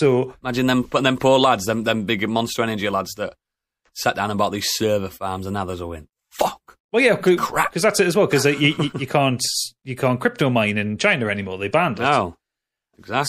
So imagine them, but them poor lads, them them big monster energy lads that sat down and bought these server farms, and now there's a win. Well, yeah, because that's it as well. Because you, you, you, can't you can't crypto mine in China anymore. They banned it. Oh, exactly.